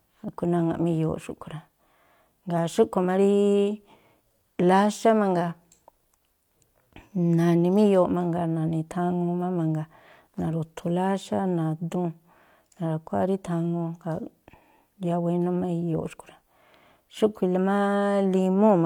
a̱ꞌkhui̱ naŋa̱ꞌ má iyooꞌ xúꞌkhui̱ rá. Jngáa̱ xúꞌkhui̱ má rí láxá mangaa, na̱ni̱ má iyooꞌ mangaa, na̱ni̱ thaŋuu má mangaa, na̱ru̱thu láxá, na̱duun, na̱ra̱khuáá rí thaŋuu ikhaa rúꞌ, yáá wénú má iyooꞌ xkui̱ rá. Xúꞌkhui̱ má limúu̱